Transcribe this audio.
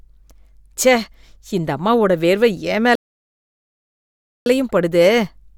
ச்சே இந்தம்மாவோட வேர்வை என் மேலயும் படுதே.